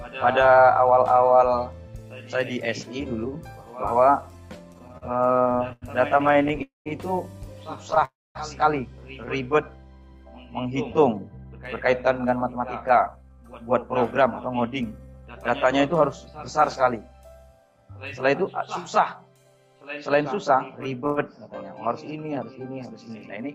pada awal-awal saya eh, di SI dulu bahwa uh, data mining itu susah sekali, ribet, menghitung berkaitan dengan matematika, buat program atau ngoding. Datanya itu harus besar sekali. Setelah itu ah, susah. Selain susah, ribet katanya. Harus ini, harus ini, harus ini. Nah ini